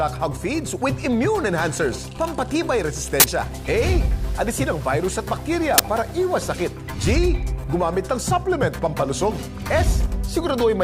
hog feeds with immune enhancers, pampatibay resistensya. A. Alisin ang virus at bakterya para iwas sakit. G. Gumamit ng supplement pampalusog. S. Siguraduhin